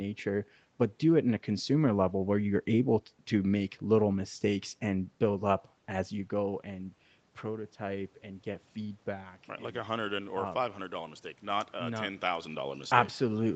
nature, but do it in a consumer level where you're able to make little mistakes and build up as you go and prototype and get feedback. Right, and, like a hundred and or uh, five hundred dollar mistake, not a no, ten thousand dollar mistake. Absolutely.